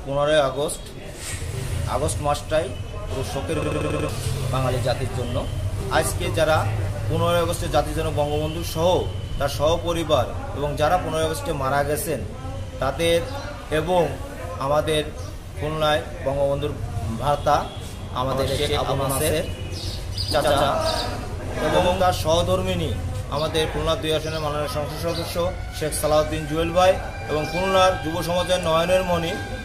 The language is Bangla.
পনেরোই আগস্ট আগস্ট মাসটাই পুরো শোকের বাঙালি জাতির জন্য আজকে যারা পনেরোই আগস্টে জাতির জনক বঙ্গবন্ধু সহ তার সহপরিবার এবং যারা পনেরোই আগস্টে মারা গেছেন তাদের এবং আমাদের খুলনায় বঙ্গবন্ধুর ভাতা আমাদের শেখ আবু নাসের চাচা এবং তার সহধর্মিনী আমাদের খুলনা দুই আসনের মাননীয় সংসদ সদস্য শেখ সালাউদ্দিন জুয়েল ভাই এবং খুলনার যুব সমাজের নয়নের মণি